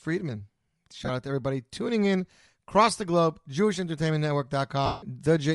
Friedman. Shout out to everybody tuning in across the globe, jewishentertainmentnetwork.com, the JE